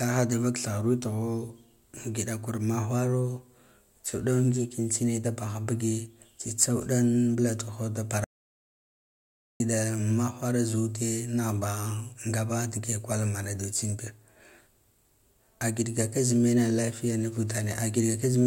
thaha da vath thigir wetigho ngida vur maghohero tsauɗan ngigin tsina e da baha buge tsitsa unɗan mɓuladuho dabara ngiɗan mawhara zu ude nah ba ha dige kwal mana tsin biya a ngiɗga ka zim ena lafiya nuvud dane a giɗgka zi